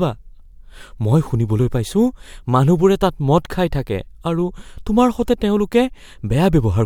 মই শুনিবলৈ পাইছোঁ মানুহবোৰে তাত মদ খাই থাকে আৰু তোমাৰ সৈতে তেওঁলোকে বেয়া ব্যৱহাৰ